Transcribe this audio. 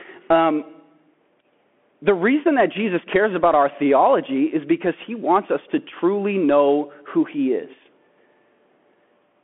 um, the reason that Jesus cares about our theology is because he wants us to truly know who he is.